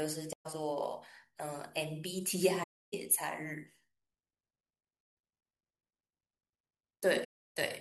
是叫做嗯、呃 MBTI 野餐日，对对，